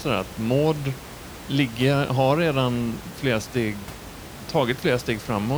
sådär att Maud ligger, har redan flera steg, tagit flera steg framåt